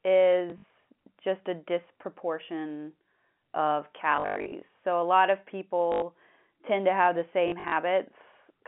is just a disproportion of calories. So a lot of people tend to have the same habits because